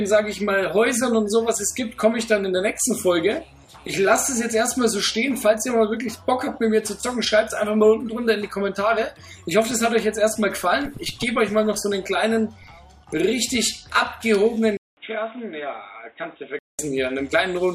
sage ich mal, Häusern und sowas es gibt, komme ich dann in der nächsten Folge. Ich lasse es jetzt erstmal so stehen. Falls ihr mal wirklich Bock habt, mit mir zu zocken, schreibt es einfach mal unten drunter in die Kommentare. Ich hoffe, das hat euch jetzt erstmal gefallen. Ich gebe euch mal noch so einen kleinen, richtig abgehobenen, krassen, ja, kannst du vergessen hier, einen kleinen